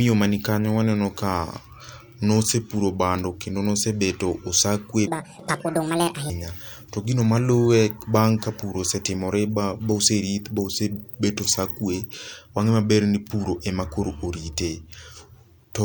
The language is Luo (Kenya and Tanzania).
miyo man kanyo waneno ka ne osepuro bando kendo ne osebeto osakwe ma pap odong' maler ahinya. To gino maluwe bang' ka pur osetimore boserith ba osebet osakwe, wang'eyo maber ni puro ema koro orite.